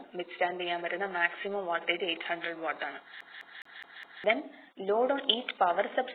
withstand ചെയ്യാൻ പറ്റുന്ന maximum voltage eight hundred watt ആണ് then load on each power sub